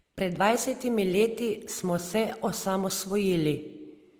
Pred dvajsetimi leti smo se osamosvojili.